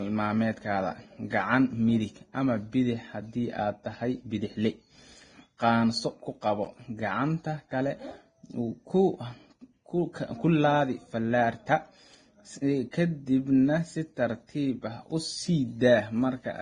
bartimametgatha kacanta methik amah bithex handi aa tahay bethexlee qansoo kuqabo kacanta Kali kulabeh filartaa si kadibnah si tartiib u siidah marka